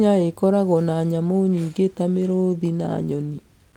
ĩkoragwo na nyamũ nyingĩ ta mĩrũũthi na nyoni.